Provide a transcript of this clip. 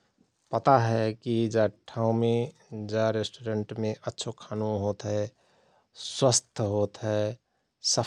पता हय कि जा ठाउँमे जा रेष्टुरेन्टमे अच्छो खानु होत हय स्वस्थ होत हय